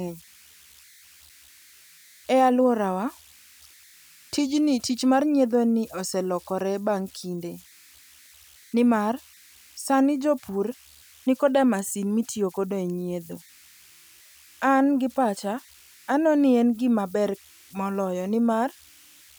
E alworawa, tijni tich mar nyiedho en ni oselokore bang' kinde, nimar sani jopur nikoda masin mitiyogodo e nyiedho. An gi pacha aneno ni en gimaber moloyo nimar